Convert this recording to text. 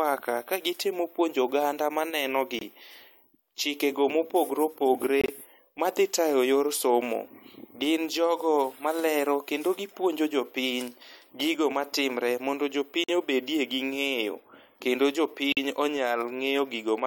mbaka ka gitemo puonjo oganda maneno gi chike go mopogre opogre madhi tayo yor somo. Gin jogo malero kendo gipuonjo jopiny gigo matimre mondo jopiny obedie gi ng'eyo kendo jopiny onyal ng'eyo gigo